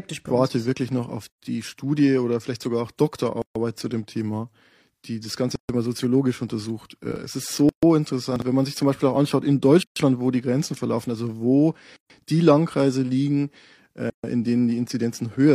skeptisch Ich Warte wirklich noch auf die Studie oder vielleicht sogar auch Doktorarbeit zu dem Thema, die das Ganze mal soziologisch untersucht. Äh, es ist so interessant, wenn man sich zum Beispiel auch anschaut in Deutschland, wo die Grenzen verlaufen, also wo die Langkreise liegen, äh, in denen die Inzidenzen höher